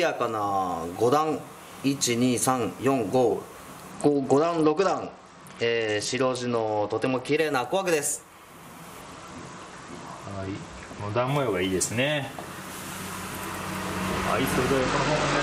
やかな五段12345 5, 五段六段、えー、白地のとても綺麗な紅白です。はい、この段模様がいいですね。はい、それではこの方お願